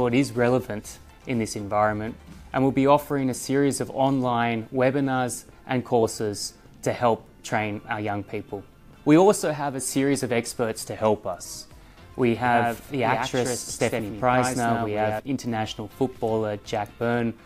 it is relevant in this environment, and we'll be offering a series of online webinars and courses to help train our young people. We also have a series of experts to help us. We have the actress Stephanie Preissner, we have international footballer Jack Byrne,